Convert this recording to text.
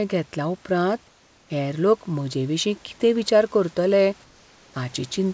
घेतल्या उपरांत हेर लोक म्हजेविशीं कितें विचार करतले हाची चिंता